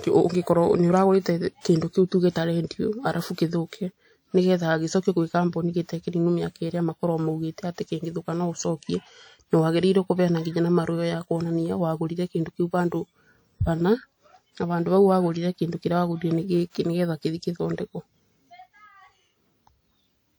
nĩ ũragũrĩte kĩndũ kĩu tuge ta rendiũ arabu gĩthũke nĩgetha gĩcokio kũrĩ kambuni gĩtarĩ kĩninu mĩaka ĩrĩa maugĩte kĩngĩthũka no ũcokie, nĩwagĩrĩire kũneyena na marũa wonanie ũgũrire kĩndũ kĩu handũ hana na handũ hau wagũrĩre kĩndũ kĩrĩa wagũrire nĩ gĩkĩ nĩgetha gĩthĩ gĩthondekwo.